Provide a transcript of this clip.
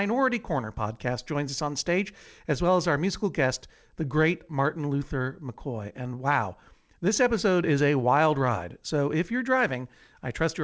Minority Korner podcast joins us on stage, as well as our musical guest, the great Martin Luther McCoy. And wow, this episode is a wild ride. So if you're driving, I trust you're